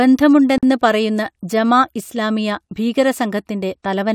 ബന്ധമുണ്ടെന്ന് പറയുന്ന Jemaah Islamiyah ഭീകരസംഘത്തിൻറെ തലവനാണ്